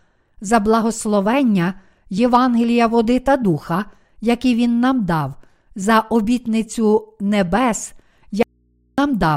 за благословення Євангелія води та духа, які Він нам дав, за обітницю небес, яку нам дав,